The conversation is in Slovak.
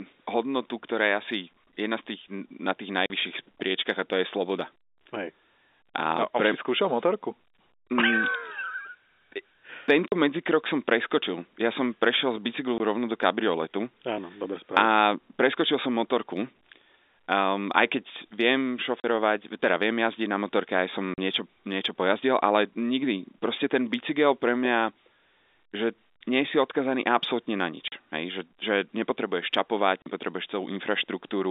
hodnotu, ktorá je asi jedna z tých, na tých najvyšších priečkách a to je sloboda. Hej. A, a pre... si skúšal motorku? Mm, tento medzikrok som preskočil. Ja som prešiel z bicyklu rovno do kabrioletu. Áno, dobre správne. A preskočil som motorku. Um, aj keď viem šoferovať, teda viem jazdiť na motorke, aj som niečo, niečo pojazdil, ale nikdy. Proste ten bicykel pre mňa, že nie si odkazaný absolútne na nič. Hej? Že, že nepotrebuješ čapovať, nepotrebuješ celú infraštruktúru,